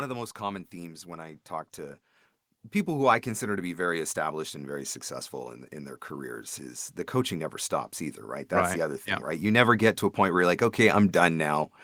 of the most common themes when I talk to people who I consider to be very established and very successful in, in their careers is the coaching never stops either, right? That's right. the other thing, yeah. right? You never get to a point where you're like, okay, I'm done now.